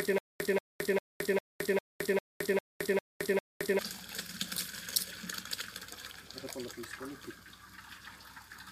తీసుకొని